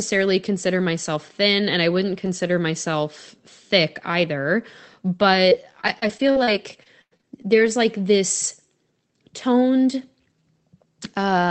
necessarily consider myself thin and I wouldn't consider myself thick either. But I, I feel like there's like this toned um